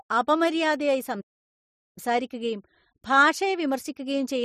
അപമര്യാദയായി സംസാരിക്കുകയും ഭാഷയെ വിമർശിക്കുകയും